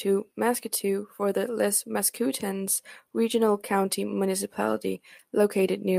to "maskutew" for the Les Maskoutains Regional County Municipality located